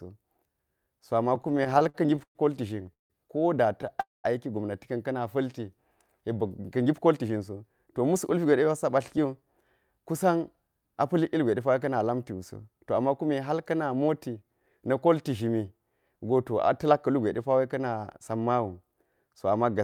so, ama hal kume ka̱ ngip kolti zhim koda ta̱ aiki gobuati ka̱n ka̱ na pa̱lti yek ba̱ka̱ ngip koti zhin to mus wulpi gwe depa sa ɓatekiwu ku sau a pa̱lik ilgwe kan lamtiwu so. To a ma hal kume ka̱na moti na kolti zhimi go to a ta̱ lak ka̱ lugwe depa̱ ka̱ na samma wu. so ama